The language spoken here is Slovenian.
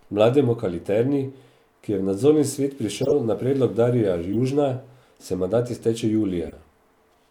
Mladenu Kaliterni, ki je v nadzorni svet prišel na predlog Darija Južna, se mandat izteče julija.